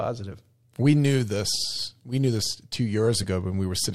positive. We knew this. We knew this two years ago when we were sitting